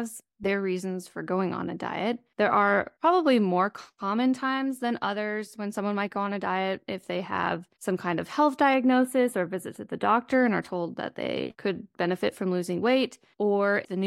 their reasons for going on a diet. There are probably more common times than others when someone might go on a diet if they have some kind of health diagnosis or visit to the doctor and are told that they could benefit from losing weight or the new